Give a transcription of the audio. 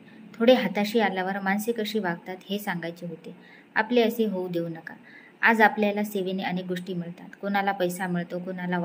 थोडे हाताशी आल्यावर माणसे कशी वागतात हे सांगायचे होते आपले असे होऊ देऊ नका आज आपल्याला सेवेने अनेक गोष्टी मिळतात कोणाला पैसा मिळतो कोणाला